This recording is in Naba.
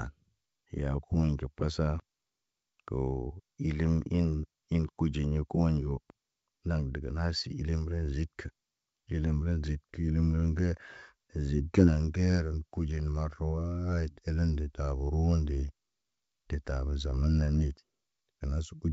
Yaa kumoɲ ɟo pasa, ko ilim in, in kuɟi kumoɲ wok. Naŋg dəga nasi, ilim bəriŋg ziik. ɟilim rən zig ki ilim roŋg diya zid kə naŋg kiɲaran ku kuɟin marawaayit elen de tabo ruwende. De tabo zaman na niit, ena suguɟu